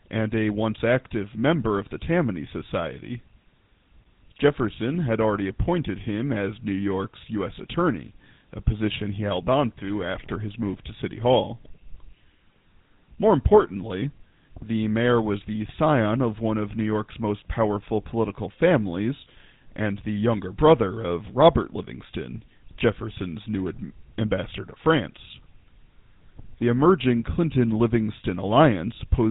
and a once active member of the Tammany Society. Jefferson had already appointed him as New York's U.S. Attorney, a position he held on to after his move to City Hall. More importantly, the mayor was the scion of one of New York's most powerful political families and the younger brother of Robert Livingston, Jefferson's new ad- ambassador to France. The emerging Clinton Livingston alliance posed